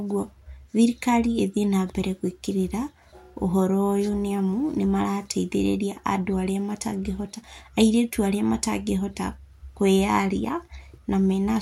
Kwoguo thirikari ĩthiĩ nambere kũingĩrĩra ũhoro ũyũ, nĩ amu, nĩ marateithĩrĩria andũ arĩa matangĩhota, airĩtu arĩa matangĩhota kwĩyaria na mena